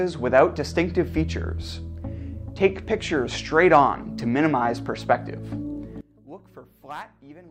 without distinctive features. Take pictures straight on to minimize perspective. Look for flat, even